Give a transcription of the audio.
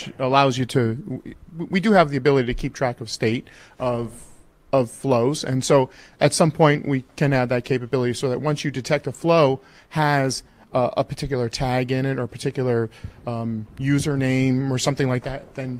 allows you to, we do have the ability to keep track of state, of of flows. And so at some point we can add that capability so that once you detect a flow has uh, a particular tag in it or a particular um, username or something like that, then